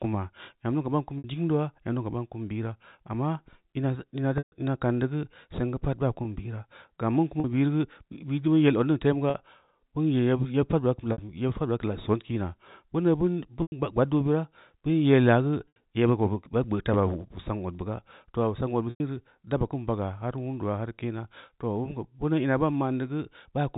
kina nyam nin ko’o ban kum ndiŋdowa’a nyam niŋ ko ba’a kum birowa’a, amma ina ina ina kang də gə senga pa’at ba’a kum birawa’a gam ban kum birugula birugu’u ba yel ot niŋ ot nin temga’a ko’o ba nyi yebit ga pa’at-yebit pa’at ba’a lamson kina mbeno’o ban’ban bagdo’o bera ba yella’a ga ko’o ko’o ba’a mgbo’o taba’a o sa’a’m ot ba ga’a toh o’ bə sa’an o bi sira da bən kum baga har wun dua har ke’ena’a toh ban ko’o bano